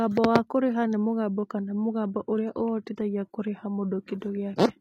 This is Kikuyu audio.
Mũbango wa kũrĩha nĩ mũbango kana mũbango ũrĩa ũhotithagia kũrĩha mũndũ kĩndũ gĩake.